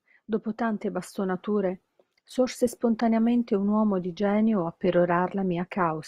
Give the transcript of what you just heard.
dopo tante bastonature, sorse spontaneamente un uomo di genio a perorar la mia causa.